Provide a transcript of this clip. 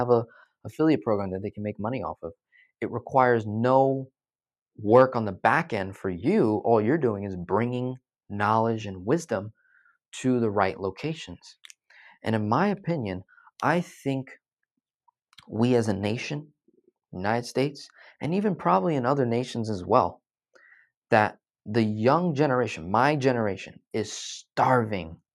a affiliate program that they can make money off of. It requires no work on the back end for you. All you're doing is bringing knowledge and wisdom to the right locations. And in my opinion, I think we as a nation, United States, and even probably in other nations as well, that the young generation, my generation, is starving